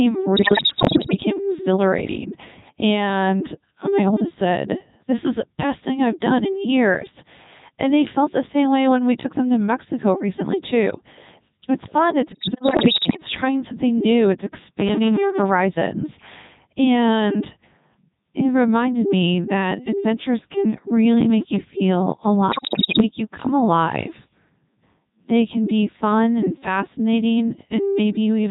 became really fun. It became exhilarating. And my oldest said, this is the best thing I've done in years. And they felt the same way when we took them to Mexico recently, too. It's fun, it's exhilarating, it's trying something new, it's expanding your horizons. And it reminded me that adventures can really make you feel alive, they make you come alive. They can be fun and fascinating, and maybe you even